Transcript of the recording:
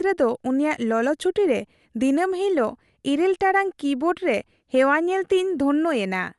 ᱜᱤᱫᱲᱨᱟᱹ ᱫᱚ ᱩᱱᱤᱭᱟᱜ ᱞᱚᱞᱚ ᱪᱷᱩᱴᱤᱨᱮ ᱫᱤᱱᱟᱹᱢ ᱦᱤᱞᱟᱹᱜ ᱘ ᱴᱟᱲᱟᱝ ᱠᱤᱵᱳᱨᱰ ᱨᱮ ᱦᱮᱣᱟ ᱧᱮᱞᱛᱮᱧ ᱫᱷᱚᱱᱱᱚ ᱭᱮᱱᱟ ᱾